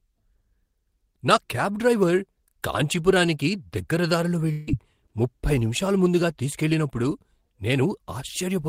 నా cab driver కాంచీపురానికి దగ్గర దారిలో ముప్పై నిమిషాలు ముందుగా తీసుకువెళ్ళినప్పుడు నేను ఆశ్చర్యపోయాను!